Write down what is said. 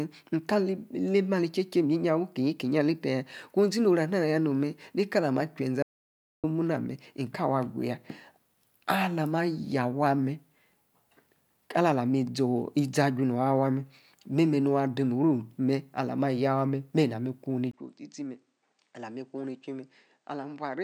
ika leba. mali-che-chem inyi aletaya. ku zi no-oro ana ya nom. ni-kalam. ache-zee. nomu. namer. inka awa. agu-ua. alah-ma-yawa mer. kalami. za-ajunor. awa. mer-memer. no-adem oru. alama. aya. mer nami-iku. ni-ichwi. otie-tie. mer. alami. iku ni-ichui. ijie. ahie